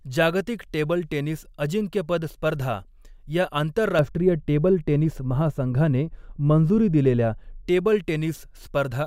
जागतिक table tennis अजिंक्यपद स्पर्धा ह्या आंतरराष्ट्रीय टेबल टेनिस महासंघाने मंजुरी दिलेल्या टेबल टेनिस स्पर्धा